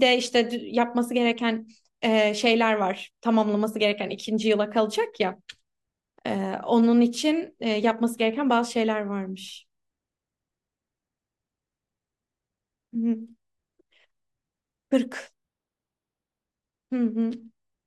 de işte dü- yapması gereken e, şeyler var. Tamamlaması gereken ikinci yıla kalacak ya. E, onun için e, yapması gereken bazı şeyler varmış. Hı. 40. Hı hı.